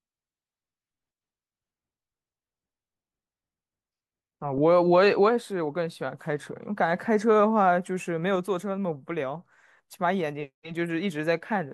啊？我我也我也是，我更喜欢开车，因为感觉开车的话就是没有坐车那么无聊，起码眼睛就是一直在看着